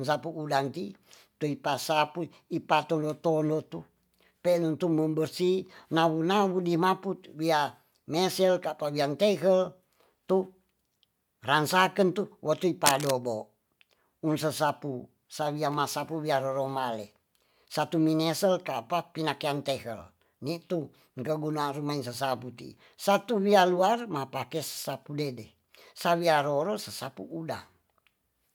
musapu udang ti' toipasapu ipatolu-tolu tu pe'notum mo bersih nawu-nawu dimaput wiya mesel ka'pa wiya teinghel tou rangsaken tu wutuipaudobo ungsasapu sawiya masapu wiyaroromale satu minesel ka'pa pinakian tehel ni'tu kegunaan maingrasasapu ti'i satu wiya luar mapakes sosapu dede sawiyaroro sosapu udang